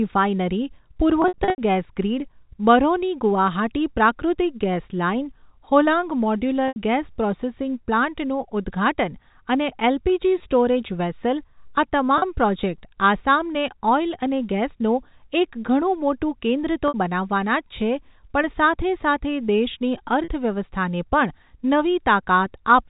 biorefinery, પૂર્વોત્તર gas grid, Barauni Guwahati પ્રાકૃતિક gas line, Hollong modular gas processing પ્લાન્ટનું ઉદ્ઘાટન અને એલપીજી સ્ટોરેજ વેસલ, આ તમામ પ્રોજેક્ટ આસામને ઓઈલ અને ગેસનું એક ઘણું મોટું કેન્દ્ર બનાવવાના જ છે, પણ સાથે સાથે દેશની અર્થવ્યવસ્થાને પણ નવી તાકાત